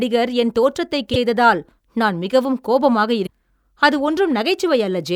நடிகர் என் தோற்றத்தை செய்ததால் நான் மிகவும் கோபமாக அது ஒன்றும் நகைச்சுவையல்ல,